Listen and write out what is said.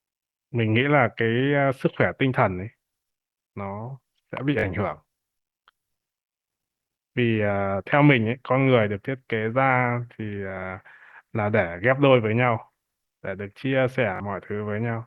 mình nghĩ là cái ờ, sức khỏe tinh thần ấy nó sẽ bị ảnh hưởng. Vì ờ, theo mình ấy, con người được thiết kế ra thì ờ, là để ghép đôi với nhau, để được chia sẻ mọi thứ với nhau.